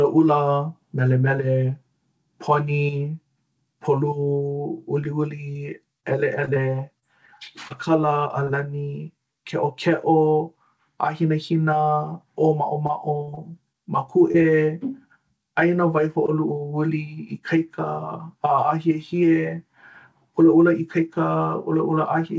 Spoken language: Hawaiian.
ʻulaʻula, melemele. poni polū, uliuli, ʻeleʻele. ʻākala, ʻalani, keʻokeʻo. ʻāhinahina, ʻōmaʻomaʻo, makuʻe aia nā waihoʻoluʻu uli ikaika a āhiehie. ʻulaʻula ikaika, ʻulaʻula